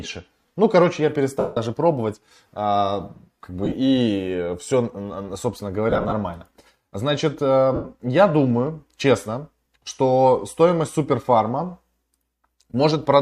Ну, короче, я перестал даже пробовать. А, как бы и все, собственно говоря, нормально. Значит, э, я думаю, честно, что стоимость суперфарма может